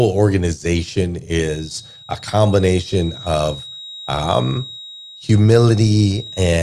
organization is a combination of um, humility